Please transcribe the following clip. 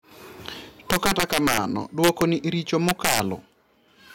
To kata kamano duoko ni richo mokalo